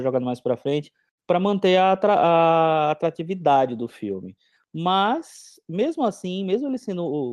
jogado mais para frente, para manter a, a, atratividade do filme. Mas, mesmo assim, mesmo ele sendo